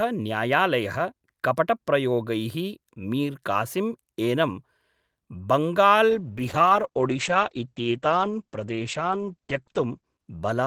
न्यायालयः कपटप्रयोगैः मीर्कासिम् एनम् बङ्गाल्बिहार्ओडिशा इत्येतान् प्रदेशान् त्यक्तुं